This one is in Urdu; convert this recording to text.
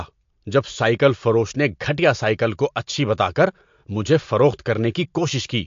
جب سائیکل فروش نے گھٹیا سائیکل کو اچھی بتا کر مجھے فروخت کرنے کی کوشش کی۔